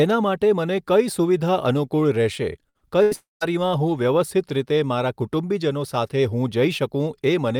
એના માટે મને કઈ સુવિધા અનુકૂળ રહેશે કઈ સવારીમાં હું વ્યવસ્થિત રીતે મારા કુટુંબીજનો સાથે હું જઈ શકું એ મને